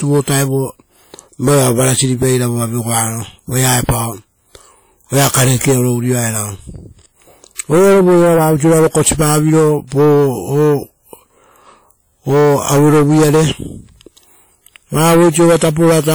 voea ruvaru purapaira oea karekeoro urioaerao. Oire vavosi kosiviropae. Vavoisiova tapo ratau